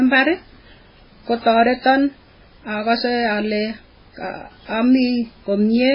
imbarrii, kotareton akase alee amii komie,